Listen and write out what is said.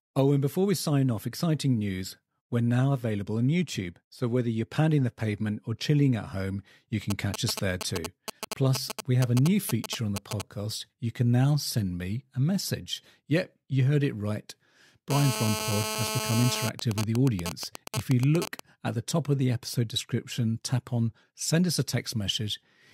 Oh, and before we sign off, exciting news we're now available on YouTube. So whether you're pounding the pavement or chilling at home, you can catch us there too. Plus, we have a new feature on the podcast. You can now send me a message. Yep, you heard it right. Brian's Run Pod has become interactive with the audience. If you look at the top of the episode description, tap on send us a text message.